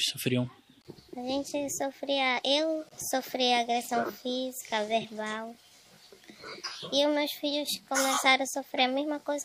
sofriam? A gente sofria, eu sofria agressão física, verbal. E os meus filhos começaram a sofrer a mesma coisa